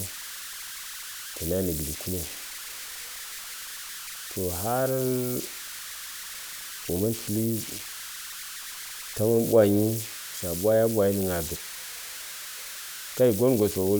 tə nayi nə gəɗi kunen toh har wo man tuli ta man ɓwa gni ca ɓwai a ɓwanə gna gəd kai gon wo wulgos